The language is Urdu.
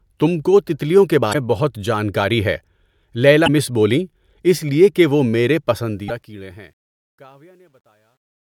تم کو تتلیوں کے بارے میں بہت جانکاری ہے، لیلی مس بولیں۔ اس لیے کہ وہ میرے پسندیدہ کیڑے ہیں، کاویہ نے بتایا۔